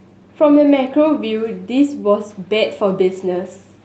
from the macro view this was bad for business